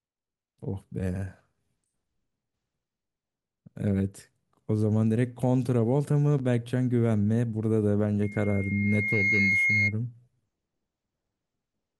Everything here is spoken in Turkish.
Oh be. Evet. O zaman direkt Volta mı Berkcan Güven mi? Burada da bence kararın net olduğunu düşünüyorum.